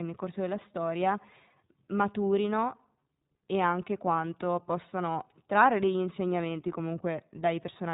nel corso della storia maturino e anche quanto possano trarre degli insegnamenti comunque dai personaggi